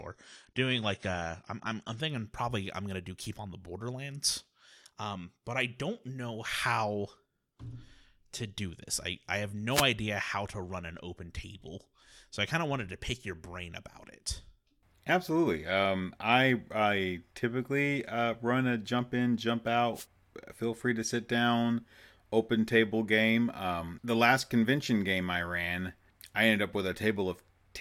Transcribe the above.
doing like a, uh, I'm I'm, I'm thinking probably I'm gonna do keep on the Borderlands, um, but I don't know how to do this. I I have no idea how to run an open table, so I kind of wanted to pick your brain about it. Absolutely. Um, I I typically uh, run a jump in, jump out. Feel free to sit down open table game. Um, the last convention game I ran, I ended up with a table of